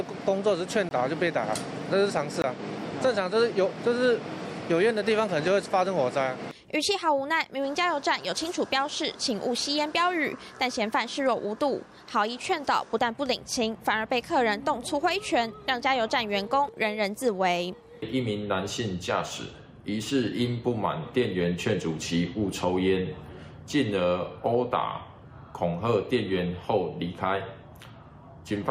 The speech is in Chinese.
工作是劝导就被打，这是常事啊。正常就是有就是有烟的地方，可能就会发生火灾。语气好无奈，明明加油站有清楚标示“请勿吸烟”标语，但嫌犯视若无睹。好意劝导不但不领情，反而被客人动粗挥拳，让加油站员工人人自危。一名男性驾驶，疑似因不满店员劝阻其勿抽烟，进而殴打、恐吓店员后离开。警